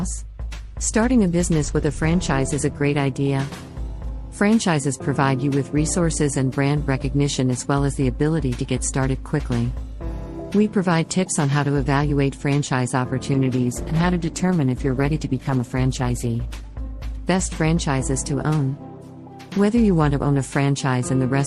Starting a business with a franchise is a great idea. Franchises provide you with resources and brand recognition as well as the ability to get started quickly. We provide tips on how to evaluate franchise opportunities and how to determine if you're ready to become a franchisee. Best franchises to own. Whether you want to own a franchise in the